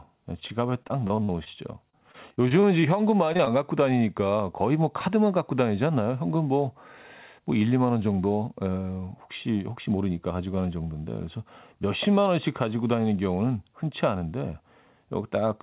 네, 지갑에 딱 넣어 놓으시죠. 요즘은 이제 현금 많이 안 갖고 다니니까 거의 뭐 카드만 갖고 다니지 않나요? 현금 뭐, 뭐 1, 2만 원 정도, 에, 혹시, 혹시 모르니까 가지고 가는 정도인데. 그래서 몇십만 원씩 가지고 다니는 경우는 흔치 않은데, 여기 딱그